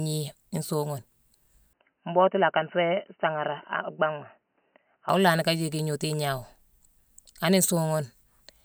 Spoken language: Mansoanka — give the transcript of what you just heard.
nhi nsobun, mboti le a kan fe sanghara a kgbanma a wuo lanne ka nletin inhoto inhauma. Anne nsunghon,